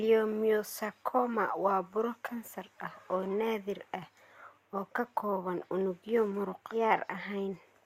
Leiomyosarcoma waa buro kansar ah oo naadir ah oo ka kooban unugyo muruqa ikhtiyaar ahayn).